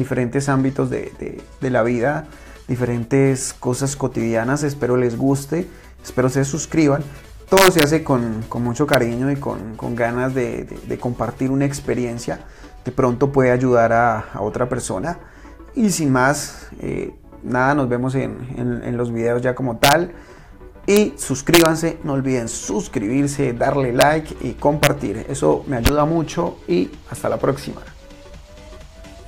diferentes ámbitos de la vida diferentes cosas cotidianas. Espero les guste, espero se suscriban. Todo se hace con, mucho cariño y con, ganas de, compartir una experiencia. De pronto puede ayudar a, otra persona. Y sin más, eh, nada, nos vemos en, en los videos ya como tal. Y suscríbanse, no olviden suscribirse, darle like y compartir. Eso me ayuda mucho y hasta la próxima.